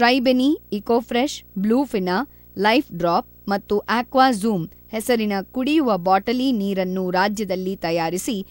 'Tribeni', 'Eco Fresh', 'Blue Fina', 'Life Drop' ಮತ್ತು 'Aqua Zoom' ಹೆಸರಿನ ಕುಡಿಯುವ ಬಾಟಲಿ ನೀರನ್ನು ರಾಜ್ಯದಲ್ಲಿ ತಯಾರಿಸಿ